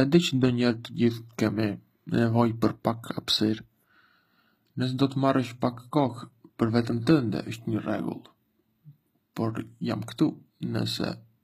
di çë ndonjëherë të gjithë kemi nevojë për pak hapësirë. Nëse do të marrësh pak kohë për veten tënde, është në rregull, por jam këtu nëse